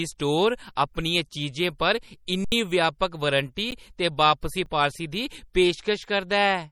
Store अपनियें चीजें पर इन्नी व्यापक वारंटी ते बापसी पालसी दी पेशकश करदा ऐ।